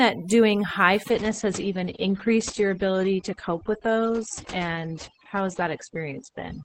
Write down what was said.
that doing high fitness has even increased your ability to cope with those? And how has that experience been?